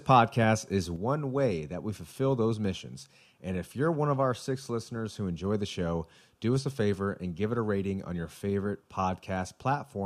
podcast is one way that we fulfill those missions. And if you're one of our six listeners who enjoy the show, do us a favor and give it a rating on your favorite podcast platform